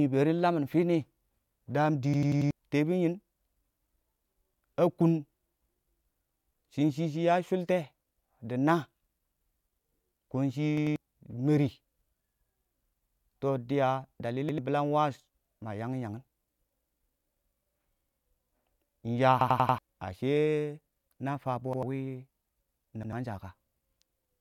iɪng lamɪn fini dam dishu yebin yɪn shɪn shɪ ya shulte dɪ naa konshi mɛri tɔ dɪya ma yangin yangin ya na fabɔ awi nimansha kə?